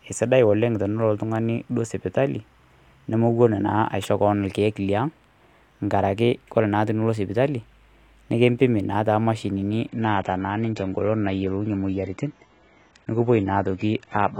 eisidai oleng teneloo ltung'anii duo sipitalii nomowon naa awon aishoo koon lkeek le ang' nkarake kore naa tiniloo sipitalii nikimpimii naa te machinini naata naa ninshee ng'olon nayelounyee moyaritin nukupoi naa otokii abaki